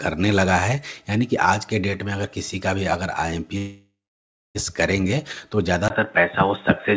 करने लगा है यानी कि आज के डेट में अगर किसी का भी अगर आई करेंगे तो ज़्यादातर पैसा वो सक्सेस हो रहा है बिल्कुल पहले की की